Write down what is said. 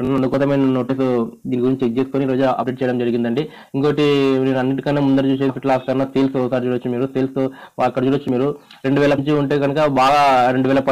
అందుకోసం నేను డేస్ దీని గురించి చెక్ చేసుకొని రోజు అప్డేట్ చేయడం జరిగిందండి ఇంకోటి నేను అన్నిటికన్నా ముందర చూసేది ప్రాఫిట్ లాస్ కన్నా సేల్స్ ఒకసారి చూడొచ్చు మీరు సేల్స్ అక్కడ చూడొచ్చు మీరు రెండు వేల నుంచి ఉంటే కనుక బాగా రెండు వేల